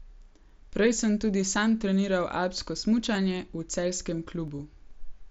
Prej sem tudi sam treniral alpsko smučanje v celjskem klubu.